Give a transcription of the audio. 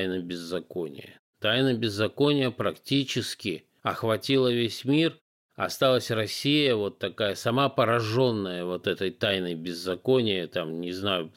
беззакония. Тайна беззакония практически охватила весь мир – осталась Россия вот такая сама пораженная вот этой тайной беззакония, там, не знаю,